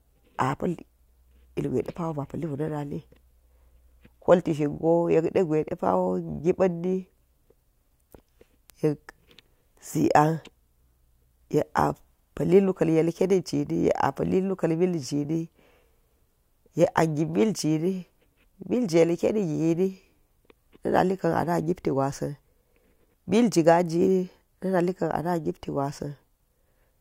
a pa̱l igwai depa̱wo ba̱ paliklu na̱ na̱li, koltishin go yekɗe gwa̱i ɗe pa̱wo gipa̱nna̱n yek zi an, yek a pa̱lli luka̱ tyelke ni jini, yek a pali luka̱l miljini yek a gip miljini milji yen uwa̱ gini na̱ na̱lli ka̱n ana̱ gipti gwa̱sa̱n, milji ga̱ jinni na̱ na̱lka̱n ana̱ gipti gwa̱sa̱n